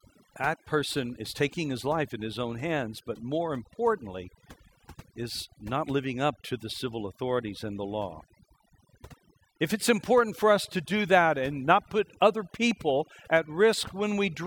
That person is taking his life in his own hands, but more importantly, is not living up to the civil authorities and the law. If it's important for us to do that and not put other people at risk when we